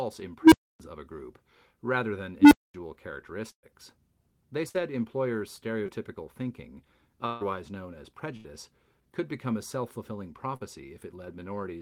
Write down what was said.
impressions of a group rather than individual characteristics. They said employers' stereotypical thinking, otherwise known as prejudice, could become a self fulfilling prophecy if it led minorities